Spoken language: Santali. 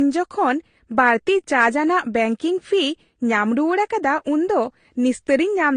ᱡᱚᱠᱷᱚᱱ ᱵᱟᱹᱲᱛᱤ ᱪᱟᱨᱡᱽᱼᱟᱱᱟᱜ ᱵᱮᱝᱠᱤᱝ ᱯᱷᱤ ᱧᱟᱢ ᱨᱩᱣᱟᱹᱲ ᱟᱠᱟᱫᱟ ᱩᱱᱫᱚ ᱱᱤᱥᱛᱟᱹᱨᱤᱧ ᱧᱟᱢ